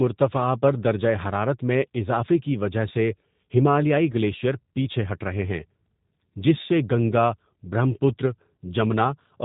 مرتفع پر درجہ حرارت میں اضافے کی وجہ سے ہمالیائی گلیشیئر پیچھے ہٹ رہے ہیں، جس سے گنگا، برہم پتر، جمنا